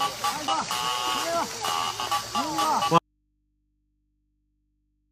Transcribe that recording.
哇，